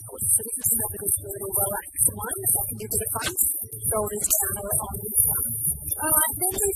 backwards. So this is another good little relaxing one that can be a bit of fun. Shoulders down on this one. Alright, uh, then we've